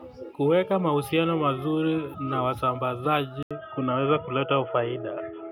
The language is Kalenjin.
Kuweka mahusiano mazuri na wasambazaji kunaweza kuleta faida.